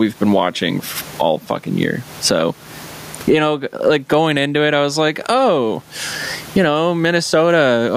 we've been watching all fucking year. So you know, like going into it, I was like, oh, you know, Minnesota,